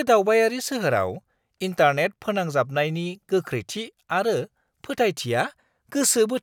दावबायारि सोहोराव इन्टारनेट फोनांजाबनायनि गोख्रैथि आरो फोथायथिआ गोसोबोथाव।